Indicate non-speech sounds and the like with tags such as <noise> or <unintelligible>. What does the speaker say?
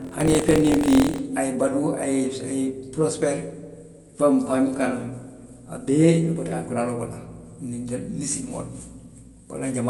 hani i ye feŋ ndiŋ dii. a ye baluu, a ye, a ye porosipeeri, <unintelligible> a bee bota alikuraanoo le bala niŋ <unintelligible> wolaw na jamaa